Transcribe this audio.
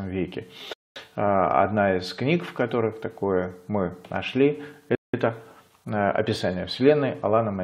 веке. А, одна из книг, в которых такое мы нашли, это э, описание Вселенной Алана